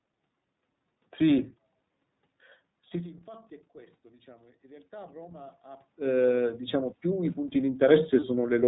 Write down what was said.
sì, Sì, sì, infatti è questo, diciamo, in realtà Roma ha, eh, diciamo, più i punti di interesse sono le